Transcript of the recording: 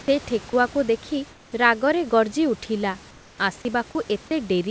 ସେ ଠେକୁଆକୁ ଦେଖି ରାଗରେ ଗର୍ଜିଉଠିଲା, ଆସିବାକୁ ଏତେ ଡେରି